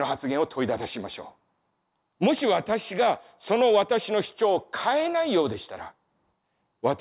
の発言を問い出しましょう。もし私がその私の主張を変えないようでしたら、